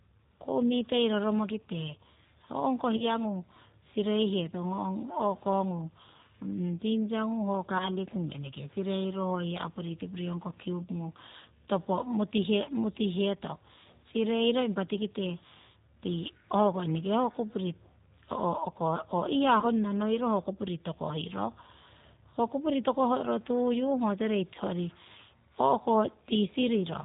Ku' miteiro ho ongkoh hiyangung sireihetong ho ongkoh ginger oo garlic ngung eneke sireiro hiya opuritipuri topo mutih hetong sireiro impa tikite hoko ho eneke kupuri. ho tokohiro ho kupuri tokohro tuyu ho terei o'ko tii siriro